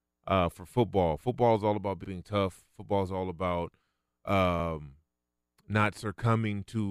uh, for football. Football is all about being tough. Football is all about um, not succumbing to